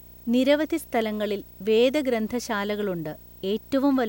നിരവധി സ്ഥലങ്ങളിൽ വേദഗ്രന്ഥശാലകളുണ്ട്, ഏറ്റവും